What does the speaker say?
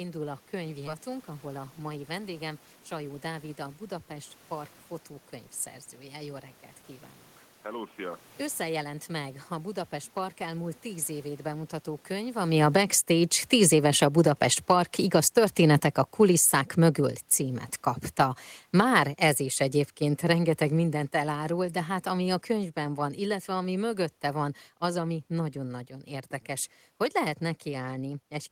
Indul a könyvjelző rovatunk, ahol a mai vendégem Sajó Dávid, a Budapest Park fotókönyv szerzője. Jó reggelt kívánok! Hello, szia! Összejelent meg a Budapest Park elmúlt tíz évét bemutató könyv, ami a Backstage tíz éves a Budapest Park igaz történetek a kulisszák mögül címet kapta. Már ez is egyébként rengeteg mindent elárul, de hát ami a könyvben van, illetve ami mögötte van, az, ami nagyon-nagyon érdekes. Hogy lehet nekiállni egy